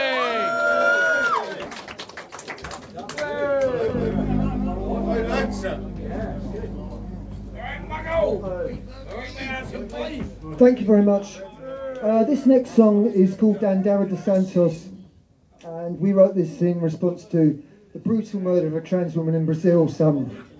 much. Uh, this next song is called Dandara dos Santos, and we wrote this in response to the brutal murder of a trans woman in Brazil some